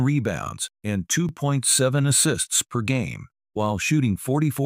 rebounds, and 2.7 assists per game, while shooting